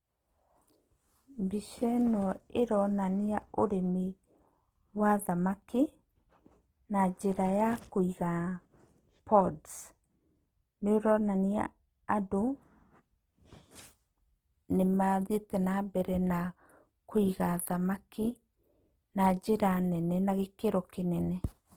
Mbica ĩno ĩronania ũrĩmi wa thamaki, na njĩra ya kũiga ponds. Nĩronania andũ nĩmathiĩte na mbere na kũiga thamaki na njĩra nene na gĩkĩro kĩnene.